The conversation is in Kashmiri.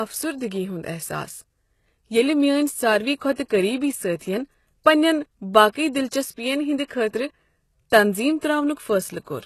افسردگی ہنٛد احساس ییٚلہ میٛٲنۍ سارۍوٕے کھۄتہٕ قریبی سٲتھی ین پنٛنٮ۪ن باقٕے دلچسپین ہٕنٛد خٲطرٕ تنظیم ترٛاونک فٲصلہٕ کوٚر۔